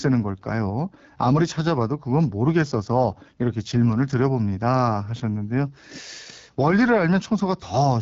없애는 걸까요? 아무리 찾아봐도 그건 모르겠어서 이렇게 질문을 드려봅니다 하셨는데요. 원리를 알면 청소가 더